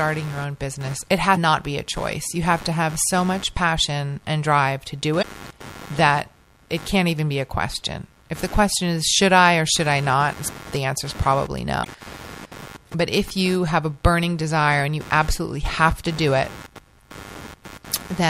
starting your own business it has not be a choice. You have to have so much passion and drive to do that it can't even be a question. If the question is, Should I or should I not? the answer is probably no. But if you have a burning desire and you absolutely have to do it, then